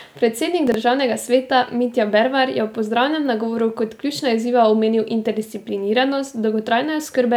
Predsednik državnega sveta Mitja Bervar je v pozdravnem nagovoru kot ključna izziva omenil interdisciplinarnost dolgotrajne oskrbe